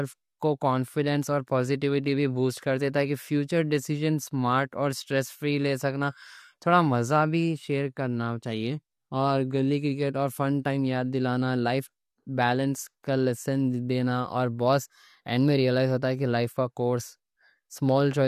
سیلف کو کانفیڈنس اور پوزیٹیوٹی بھی بوسٹ کرتے تاکہ فیوچر ڈیسیجنز سمارٹ اور سٹریس فری لے سکنا۔ تھوڑا مزہ بھی شیئر کرنا چاہیے۔ گلی کرکٹ اور فن ٹائم یاد دلانا۔ لائف بیلنس کا لیسن دینا اور لاسٹ میں ریلائز ہوتا ہے کہ لائف کا کورس اسمال